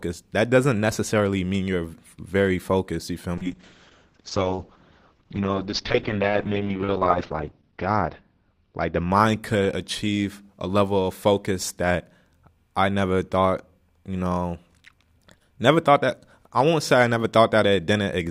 That doesn't necessarily mean you're very focused. You feel me? So, you know, just taking that made me realize like, God, like the mind could achieve a level of focus that I never thought, you know, never thought that I won't say I never thought that it didn't